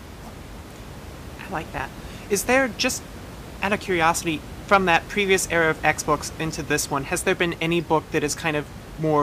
I like that. Is there just out of curiosity from that previous era of X books into this one, has there been any book that has kind of more